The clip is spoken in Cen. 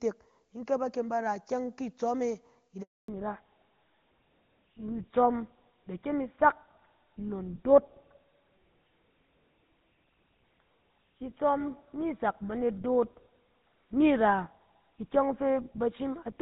ni ke ba ra ikyɛng ki tsɔm e da i ra. Itsɔm da kyem i sak nnon doot- itsɔm mi sak banet doot mi ra ikyɛng ɔng fɛ ba shim